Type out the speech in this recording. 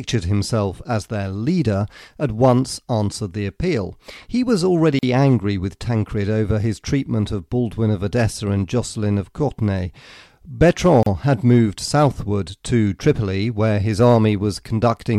pictured himself as their leader, at once answered the appeal. He was already angry with Tancred over his treatment of Baldwin of Edessa and Jocelyn of Courtenay. Bertrand had moved southward to Tripoli, where his army was conducting